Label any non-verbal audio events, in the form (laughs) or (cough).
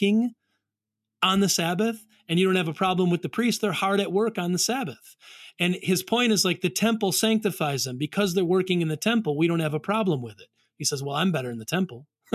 on the sabbath and you don't have a problem with the priests they're hard at work on the sabbath and his point is like the temple sanctifies them because they're working in the temple we don't have a problem with it he says well i'm better in the temple (laughs)